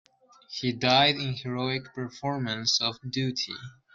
He died in heroic performance of duty.